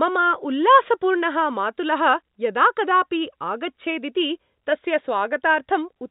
मम उल्लासपूर्णः मातुलः यदा कदापि आगच्छेदिति, तस्य स्वागतार्थं